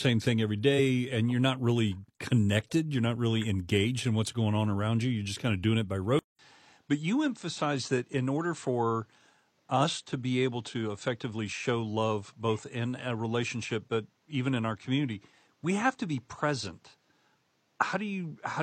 same thing every day, and you're not really connected. You're not really engaged in what's going on around you. You're just kind of doing it by rote. But you emphasize that in order for us to be able to effectively show love, both in a relationship, but even in our community, we have to be present. How do you how